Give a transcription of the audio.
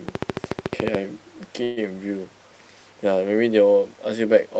K_I keep in view ya maybe they will ask you back